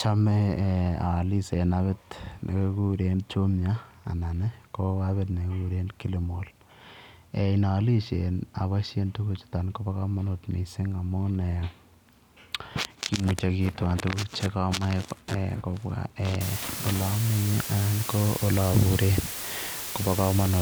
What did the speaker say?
achame aalis en apit nekigureen jumia anan ko apit nekigureen killmall eeh naalishe aboisien tuguuk chutoon kobaa kamanuut missing amuun kimuchei kiitwaan tuguuk kobwaa eh olaan menyei ii anan ko ole abureen koba kamanut